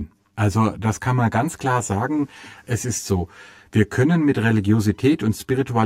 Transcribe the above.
Also das kann man ganz klar sagen. Es ist so, wir können mit Religiosität und Spiritualität